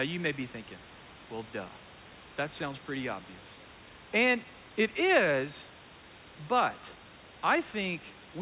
you may be thinking, well, duh, that sounds pretty obvious. And it is, but I think